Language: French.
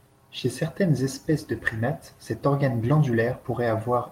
Chez certaines espèces de primates, cet organe glandulaire pourrait avoir